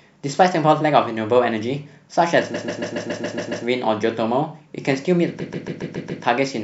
despite Singapore's lack of renewable energy such as wind or geothermal it can still meet the targets in